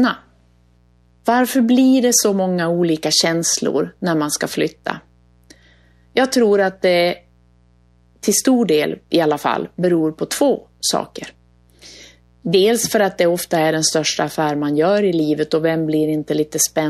Varför blir det så många olika känslor när man ska flytta? Jag tror att det till stor del i alla fall beror på två saker. Dels för att det ofta är den största affär man gör i livet och vem blir inte lite spänd